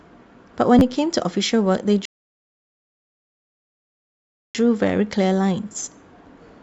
but when it came to official work they drew very clear lines